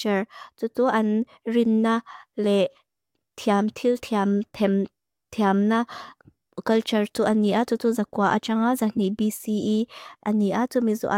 Tu tu an rina le thiam til thiam thiam thiam na culture tu an ni a tu tu zakua achanga zakni BCE. An ni a tumizua